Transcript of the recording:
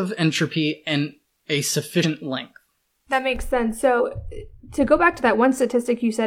of entropy and a sufficient length. That makes sense. So to go back to that one statistic you said,